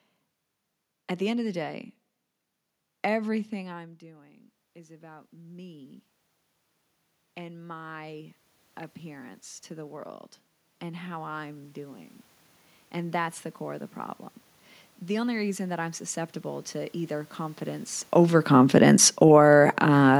at the end of the day, everything I'm doing is about me and my appearance to the world and how I'm doing and that's the core of the problem. The only reason that I'm susceptible to either confidence, overconfidence, or uh,